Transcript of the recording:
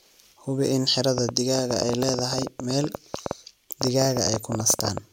Hubi in xiradhaa digaagu aay leedhahay meel ??digaaga ay ku nastaan.